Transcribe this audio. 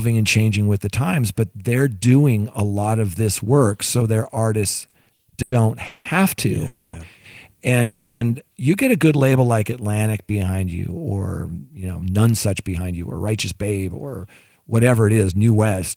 and changing with the times, but they're doing a lot of this work so their artists don't have to. Yeah. And you get a good label like Atlantic behind you or, you know, Nonesuch behind you or Righteous Babe or whatever it is, New West,